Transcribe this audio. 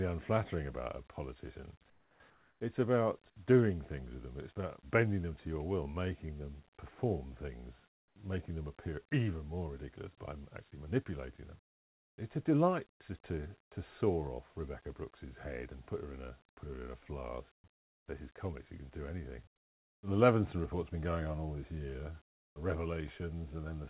unflattering about a politician. It's about doing things with them. It's about bending them to your will, making them perform things, making them appear even more ridiculous by actually manipulating them. It's a delight to, to, to saw off Rebekah Brooks's head and put her in a put her in a flask. This is comics; you can do anything. The Leveson report's been going on all this year, revelations, and then the